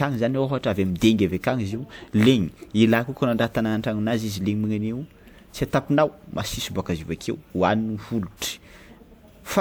akagny zany ôhatra avy am'dengy avy akagny izy io legny, i lako io kôa nandraha atanà an-tragnonà izy legny magnan'io tsy atapinao, masiso bôka izy io avy akeo hohanin'ny holitry fa